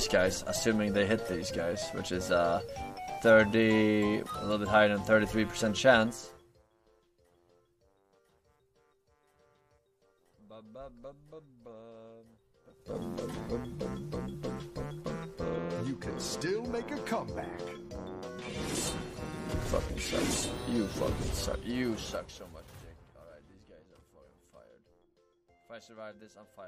guys, assuming they hit these guys, which is uh, 30, a little bit higher than 33% chance. You can still make a comeback. Fucking sucks. You fucking suck. You suck so much dick. Alright, these guys are fucking fired. If I survive this, I'm